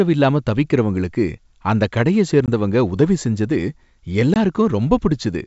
இல்லாம தவிக்கரவங்களுக்கு அந்த கடைய சேர்ந்தவங்க உதவி செஞ்சது எல்லாருக்கும் ரொம்ப புடிச்சுது.